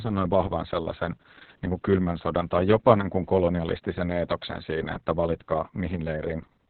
sanoen vahvan sellaisen niin kuin kylmän sodan tai jopa niin kuin kolonialistisen eetoksen siinä, että valitkaa mihin leiriin